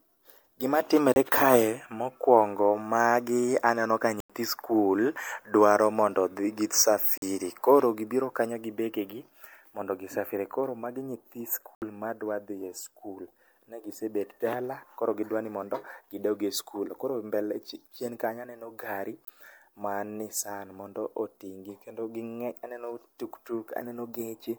Gima timore kae mokwongo, magi aneno ka nyithi sikul dwaro mondo odhi gi safiri. Koro gibiro kanyo gi begegi ,mondo gi safiri. Koro magi nyithi sikul madwa dhi e sikul. Ne gisebet dala koro gidwaro ni mondo gidog e sikul. Koro chien kacha aneno gari mar Nissan mondo oting'gi, kendo ging'eny, aneno tuktuk aneno geche.